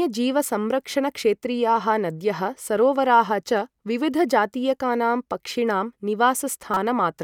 वन्यजीवसंरक्षणक्षेत्रीयाः नद्यः, सरोवराः च विविधजातीयकानां पक्षिणां निवासस्थानमात्रम्।